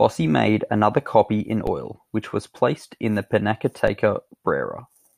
Bossi made another copy in oil, which was placed in the Pinacoteca Brera.